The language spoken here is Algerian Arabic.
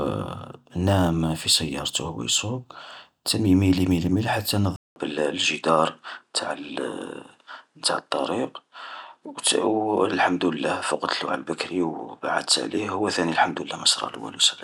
نام في سيارته وهو يسوق، تم يميل يميل يميل حتان ضرب الجدار تاع تاع الطريق وت والحمد لله فقتلو على البكري و بعدت عليه وهو ثاني الحمد لله ما صرالو والو